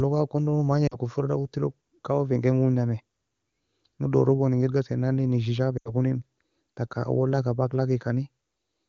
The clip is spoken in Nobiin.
welogo akono Magni kofireda otiy log kawa fien ken gongi namai engir dorogon engir ghasae nan ne neishi shafae koni taka اول lak abak laken kani